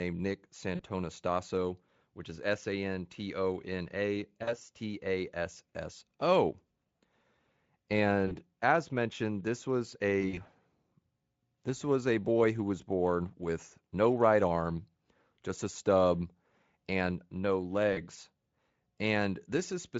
name, Nick Santonastasso, which is S A N T O N A S T A S S O. And as mentioned, this was a this was a boy who was born with no right arm, just a stub, and no legs and this is